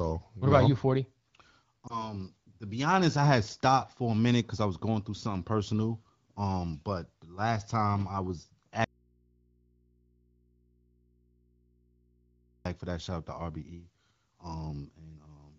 So, what about you, Forty? Um, to be honest, I had stopped for a minute because I was going through something personal. Um, but last time I was active, bag for that. Shout out to RBE, um, and um,